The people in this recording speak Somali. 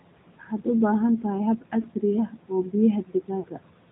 Waxaad u baahan tahay hab casri ah oo biyaha digaaga ah.